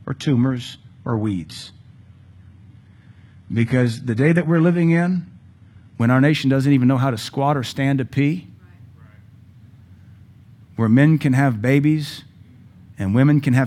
or tumors or weeds. Because the day that we're living in, when our nation doesn't even know how to squat or stand to pee, where men can have babies and women can have